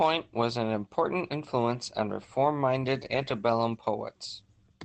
was an important influence on reform-minded antebellum poets.